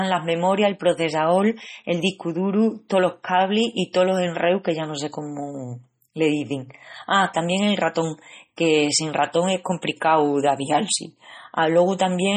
las memorias, el processaol, el discu duru, tolos cablis i tolos enreus que ya no sé cómu les izin. Á, tamién el ratón, que sin ratón es compricau d'avial-si. Alogu tamién